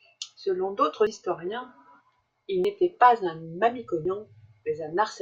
Selon d'autres historiens, il était pas un Mamikonian mais un